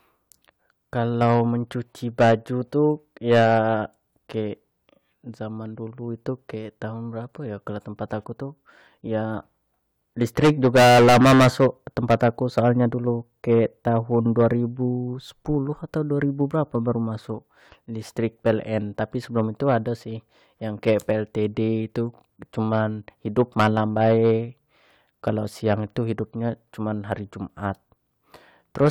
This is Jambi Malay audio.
Kalau mencuci baju tuh ya kek zaman dulu itu kayak tahun berapa ya kelas 4 aku tuh ya listrik juga lama masuk ke tempat aku soalnya dulu ke tahun 2010 atau 2000 berapa baru masuk listrik pln tapi sebelum itu ada sih yang kayak pldd itu cuman hidup malam bae kalau siang itu hidupnya cuman hari jumat